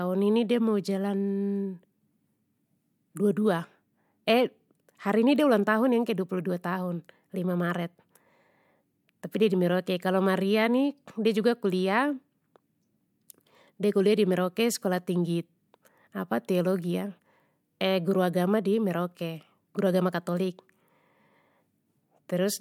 tahun ini de mau jalan dua dua eh hari ini de ulang tahun yang kedua puluh dua tahun lima maret tapi de di merauke kalo maria ni de juga kuliah, de kuliah di merauke skolah tinggi teologi ya eh guru agama di merauke, guru agama katolik. Terus